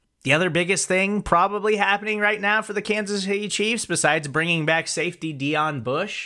The other biggest thing probably happening right now for the Kansas City Chiefs, besides bringing back safety Deon Bush,